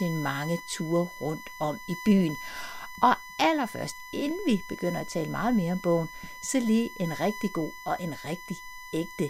sine mange ture rundt om i byen. Og allerførst, inden vi begynder at tale meget mere om bogen, så lige en rigtig god og en rigtig ægte